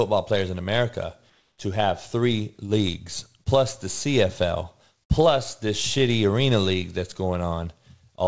football players in America to have three leagues plus the CFL plus this shitty arena league that's going on all